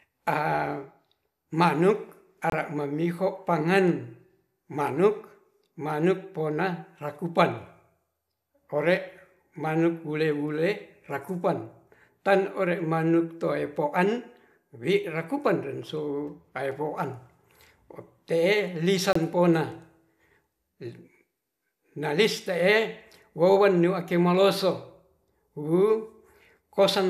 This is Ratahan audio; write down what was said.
Manuk ara mamiho pangan, manuk-manuk pona rakupan ore manuk ule-ule rakupan tan ore manuk toe poaan wi rakupan renso paepoan te lisan pona nalis te'e wowen nu ake maloso wuu kosan